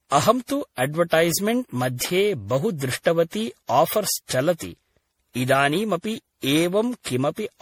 अहं तु अड्वर्टैस्मेन्ट् मध्ये बहु दृष्टवती आफ़र्स् चलति इदानीमपि एवं किमपि